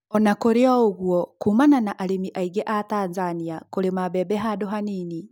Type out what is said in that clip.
ona kũrĩ oguo kumana na arĩmi aingĩ a tanzania kũrĩma bebe handũ hanini